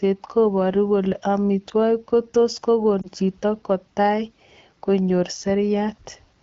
koparu kole amitwogik kotus kogon chito kotai konyor seriat